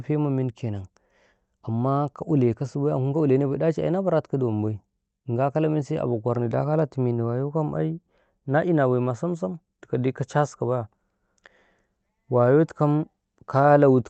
mafe ma man kenan, amman ka ule kassu bay yee, tomaikana daci na bara tukau kuti wam bay, ga ka la men se abo kwarni dakala timeni wayo kam, ai na 'i na wom bai ma ai sam-sam, du ka dai ka ca si ka ya, wayou tuka ka kalawutikau